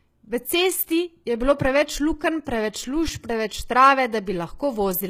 V cesti je bilo preveč lukenj, preveč luž, preveč trave, da bi lahko vozila